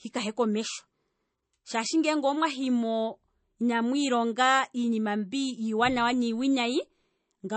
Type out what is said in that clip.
hi kahe komesho, shaashi ngoo mwahimo inamu ilonga iinima mbi iiwanawa niiwinayi, ngao